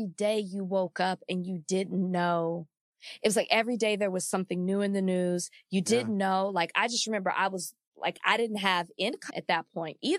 day you woke up and you didn't know. It was like every day there was something new in the news. You didn't yeah. know. Like I just remember I was like I didn't have income at that point